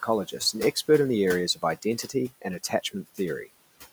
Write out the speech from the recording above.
psychologist and expert in the areas of identity and attachment theory.